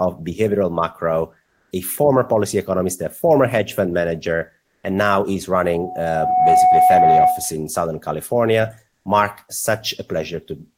of Behavioral Macro, a former policy economist, a former hedge fund manager, and now he's running uh, basically a family office in Southern California. Mark, such a pleasure to